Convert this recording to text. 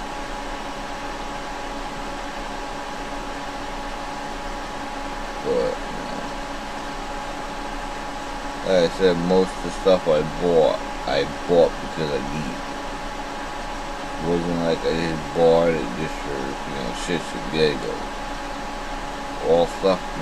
But, uh, like I said, most of the stuff I bought, I bought because I need. It wasn't like I just bought it just for, you know, shits and giggles all stuff